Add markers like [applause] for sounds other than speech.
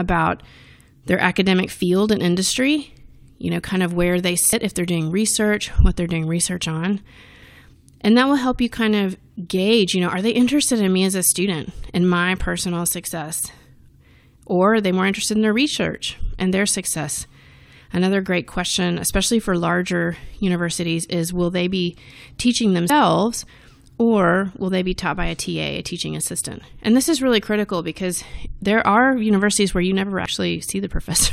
about their academic field and industry, you know, kind of where they sit, if they're doing research, what they're doing research on. And that will help you kind of gauge, you know, are they interested in me as a student and my personal success? Or are they more interested in their research and their success? Another great question, especially for larger universities, is will they be teaching themselves or will they be taught by a TA, a teaching assistant? And this is really critical because there are universities where you never actually see the [laughs] professor.